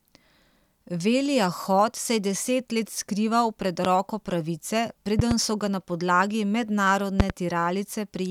Velija Hot se je deset let skrival pred roko pravice, preden so ga na podlagi mednarodne tiralice